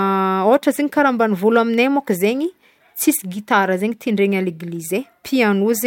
ôhatra zaigny karaha ambanivolo amignay mônko zaigny tsisy gitara zegny tindregna à l'eglizy e piano